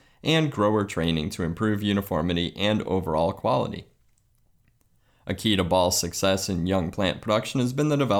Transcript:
and grower training to improve uniformity and overall quality. A key to Ball's success in young plant production has been the